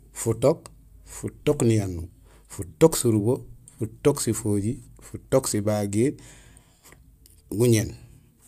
futook, futook niyanuur, futook surubo, futook sifojiir, futook sibagiir, guñéén,